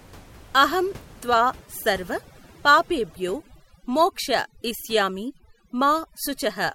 అహం త్వాసర్వ పాపేభ్యో మోక్ష యిష్యామి మా శుచః.